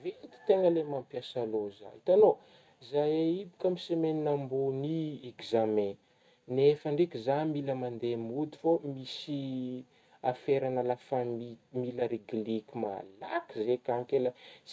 tegna le mampisa lôha, itagnao zah io ba ka amin'ny semaine ambogny io examen nefa ndraiky zah mila mandeha mody fô misiiy aferagna lafamy mila regleko malaky zegny ,ka ke la